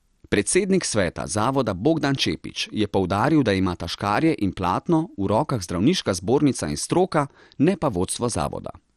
Predsednik sveta zavoda Bogdan Čepič je poudaril, da imata škarje in platno v rokah zdravniška zbornica in stroka, ne pa vodstvo zavoda.